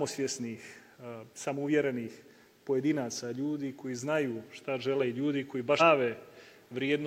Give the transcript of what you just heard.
samosvjesnih, samouvjerenih pojedinaca, ljudi koji znaju šta žele i ljudi koji baštine prave vrijednosti